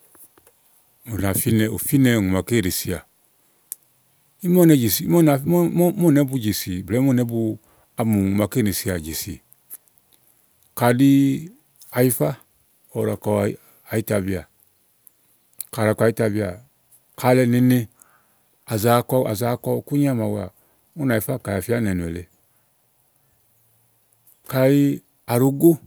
u na fínɛ, ù fínɛ ùŋò màaké ɖèe sià, ímɛ ú ne jèsì, ímɛ ú na fí, ímɛ ú nàá bujèsì blɛ̀ɛ ímɛ ú nàá bu mù ùŋò màaké ɖèe sià jèsì. kàɖi à yifá, ɔwɔ ɖàá kɔ àyítabìà, ka à ɖàa kɔ àyítabìà ka alɛ nèene à za akɔ, à za akɔ ikúnyà màawuà, ú nà yifá kɛ wa fi ánìnɛ nù èle kayi à ɖò gó